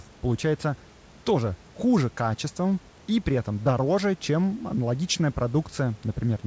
получается тоже хуже качеством и при этом дороже, чем аналогичная продукция, например,